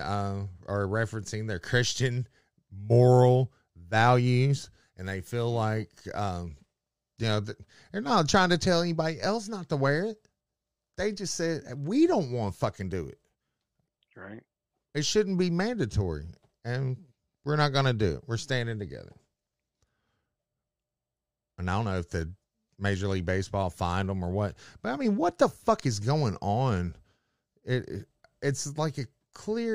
uh, or referencing their Christian moral values, and they feel like um, you know they're not trying to tell anybody else not to wear it. They just said we don't want to fucking do it. Right. It shouldn't be mandatory, and we're not gonna do it. We're standing together. And I don't know if the Major League Baseball fined them or what, but I mean, what the fuck is going on? it it's like a clear